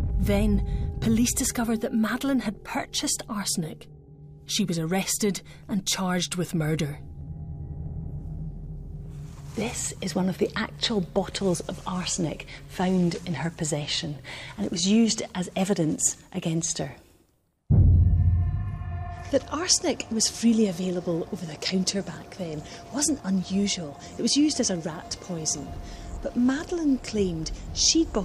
Then, police discovered that Madeleine had purchased arsenic. She was arrested and charged with murder. This is one of the actual bottles of arsenic found in her possession, and it was used as evidence against her. That arsenic was freely available over the counter back then wasn't unusual. It was used as a rat poison. But Madeleine claimed she'd